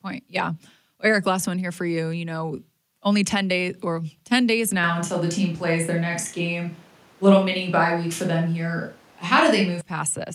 point. Yeah. Aric, last one here for you. You know, only 10 days or 10 days now until the team plays their next game, little mini bye week for them here. How do they move past this?